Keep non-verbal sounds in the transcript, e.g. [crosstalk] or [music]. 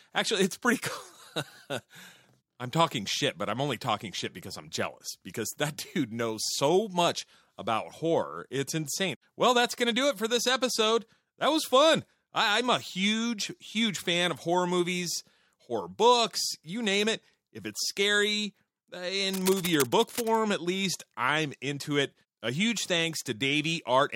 Actually, it's pretty [laughs] cool. I'm talking shit, but I'm only talking shit because I'm jealous because that dude knows so much about horror. It's insane. Well, that's going to do it for this episode. That was fun. I- I'm a huge, huge fan of horror movies, horror books, you name it. If it's scary, eh, in movie or book form at least, I'm into it. A huge thanks to Davey, Art,